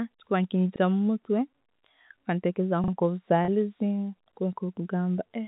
echikuba nenkinyigya omumutwe kuba nkatekereza nka ha busalirizi nkokugamba